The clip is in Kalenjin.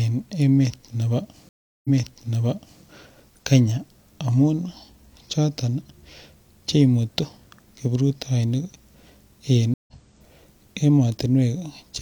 en emet nebo kenya amun choton ii che imutu kiprutoinik en emotinwek che